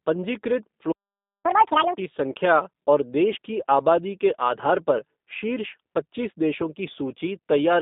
पंजीकृत फ़्लोरबॉल खिलाड़ियों की संख्या और देश की आबादी के आधार पर शीर्ष पच्चीस देशों की सूची तैयार